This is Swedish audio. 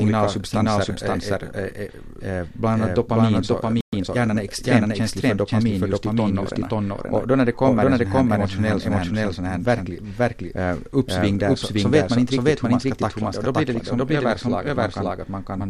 olika signalsubstanser eh, eh, eh, bland annat dopamin, så hjärnan är extremt känslig för dopamin just i tonåren. Och då när det kommer en sån här emotionell, sån här, sån här verklig uppsving där, så, så, vet man inte riktigt hur man ska tackla det. Och då blir det liksom överslag, att man kan man,